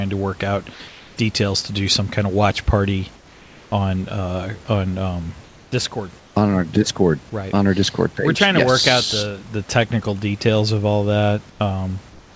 to work out details to do some kind of watch party on uh, on um, Discord. On our Discord, right? On our Discord page. We're trying to yes. work out the the technical details of all that. Um,